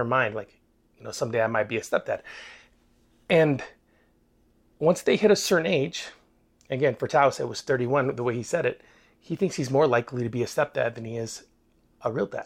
mind like you know someday I might be a stepdad. And once they hit a certain age, again for Taos it was 31 the way he said it, he thinks he's more likely to be a stepdad than he is a real dad.